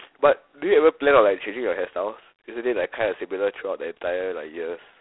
but do you ever plan on like changing your hair style isn't it like kinda similar throughout the entire like years